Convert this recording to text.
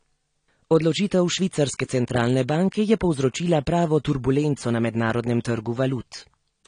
Odločitev švicarske centralne banke je povzročila pravo turbulenco na mednarodnem trgu valut.